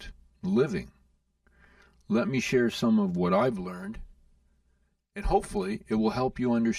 living? Let me share some of what I've learned, and hopefully it will help you